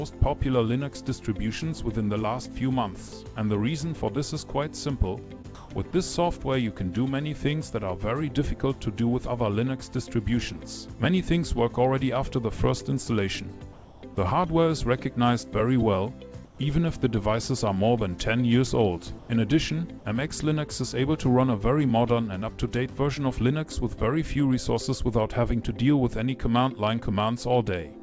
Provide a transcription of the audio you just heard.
most popular Linux distributions within the last few months. And the reason for this is quite simple. With this software you can do many things that are very difficult to do with other Linux distributions. Many things work already after the first installation. The hardware is recognized very well, even if the devices are more than 10 years old. In addition, MX Linux is able to run a very modern and up-to-date version of Linux with very few resources without having to deal with any command line commands all day.